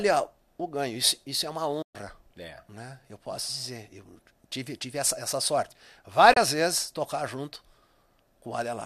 o ganho, isso, isso é uma honra. É. Né? Eu posso dizer, eu tive, tive essa, essa sorte. Várias vezes tocar junto com o Adelar.